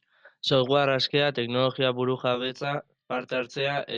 Software askea, teknologia burujabetza, parte-hartzea